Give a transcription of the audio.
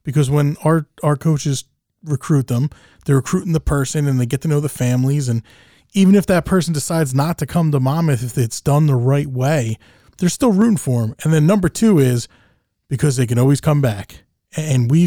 because when our our coaches recruit them they're recruiting the person and they get to know the families. And even if that person decides not to come to Monmouth, if it's done the right way, they're still rooting for him. And then number two is because they can always come back. And we've